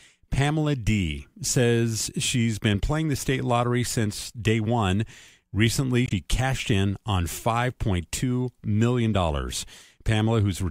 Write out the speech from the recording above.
Pamela D says she's been playing the state lottery since day one Recently, she cashed in on $5.2 million. Pamela, who's